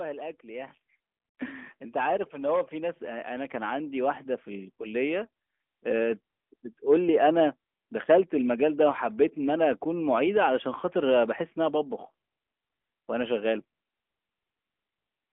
الأكل يعني أنت عارف إن هو في ناس آه، أنا كان عندي واحدة في الكلية آه، بتقول لي أنا دخلت المجال ده وحبيت إن أنا أكون معيدة علشان خاطر بحس إن أنا بطبخ وأنا شغال